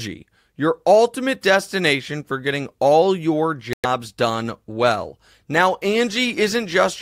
your ultimate destination for getting all your jobs done well. Now, Angie isn't just